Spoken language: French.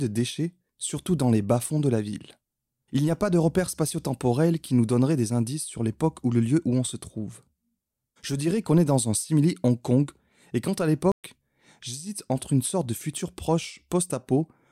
de déchets, surtout dans les bas-fonds de la ville. Il n'y a pas de repères spatio-temporels qui nous donneraient des indices sur l'époque ou le lieu où on se trouve. Je dirais qu'on est dans un simili Hong Kong, et quant à l'époque, j'hésite entre une sorte de futur proche post-apo